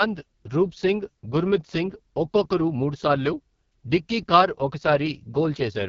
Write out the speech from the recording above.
చాంద్, రూప్ సింగ్, గుర్మిత్ సింగ్, ఒక్కొక్కరు మూడుసార్లు, Dickie Carr ఒకసారి గోల్ చేశారు.